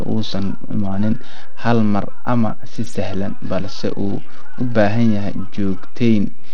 uusan ku imaan hal mar ama si sahal ah, balse uu u baahanyahay joogteyn